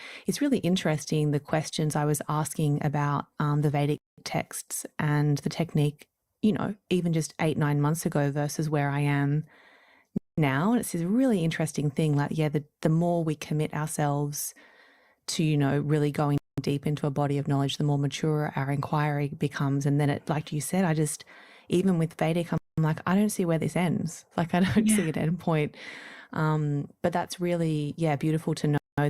it's really interesting the questions I was asking about um, the Vedic texts and the technique, you know, even just eight, nine months ago versus where I am now. And it's a really interesting thing. Like, yeah, the, the more we commit ourselves to, you know, really going deep into a body of knowledge, the more mature our inquiry becomes. And then it, like you said, I just, even with Vedic, I'm like, I don't see where this ends. Like, I don't yeah. see an end point. Um, but that's really, yeah, beautiful to know